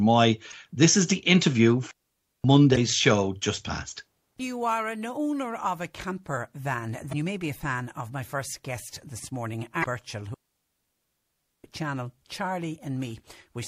Fermoy. This is the interview Monday's show just past you are an owner of a camper van, then you may be a fan of my first guest this morning, Aaron Burchael, who channel Charlie and Me, which